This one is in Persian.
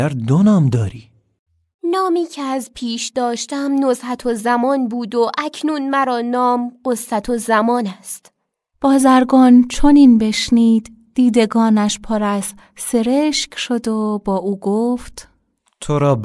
دو نام داری؟ نامی که از پیش داشتم نزهت و زمان بود و اکنون مرا نام قصت و زمان است بازرگان چنین بشنید دیدگانش پر از سرشک شد و با او گفت تو را